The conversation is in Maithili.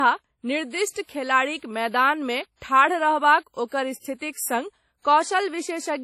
निर्दिष्ट खेलाड़ीक मैदानमे ठाढ़ रहबाक ओकर स्थितिक सङ्ग कौशल